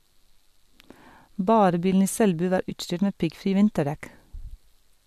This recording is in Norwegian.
Bare bilen i Selbu var utstyrt med piggfri vinterdekk.